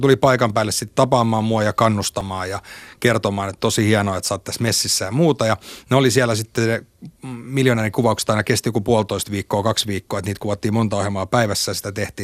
tuli paikan päälle sitten tapaamaan mua ja kannustamaan ja kertomaan, että tosi hienoa, että sä oot tässä messissä ja muuta. Ja ne oli siellä sitten miljoonainen kuvaukset aina kesti joku puolitoista viikkoa, kaksi viikkoa, että niitä kuvattiin monta ohjelmaa päivässä ja sitä tehtiin